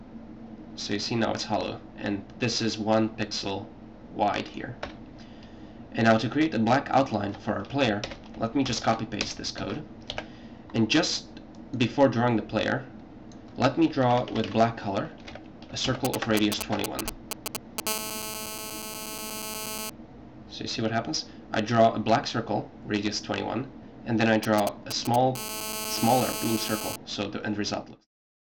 So you see now it's hollow and this is one pixel wide here. And now to create a black outline for our player, let me just copy paste this code. And just before drawing the player, let me draw with black color a circle of radius 21. So you see what happens? I draw a black circle, radius 21, and then I draw a small, smaller blue circle, so the end result looks like that.